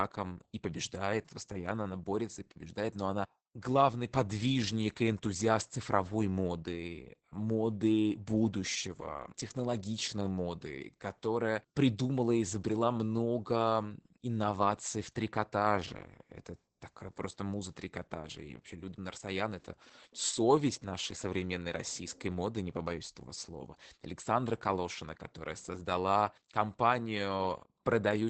раком и побеждает, постоянно она борется и побеждает, но она главный подвижник и энтузиаст цифровой моды, моды будущего, технологичной моды, которая придумала и изобрела много инноваций в трикотаже. Это такая просто муза трикотажа. И вообще Люда Нарсаян — это совесть нашей современной российской моды, не побоюсь этого слова. Александра Калошина, которая создала компанию продающую